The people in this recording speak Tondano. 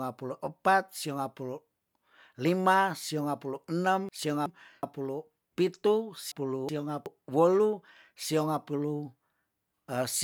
ngapulu epat, siau ngapulu lima, siau ngapulu enam, siau ngapulu pitu, siau ngapulu wolu, siau ngapulu